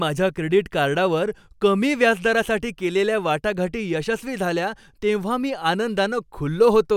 माझ्या क्रेडिट कार्डावर कमी व्याजदरासाठी केलेल्या वाटाघाटी यशस्वी झाल्या तेव्हा मी आनंदानं खुललो होतो.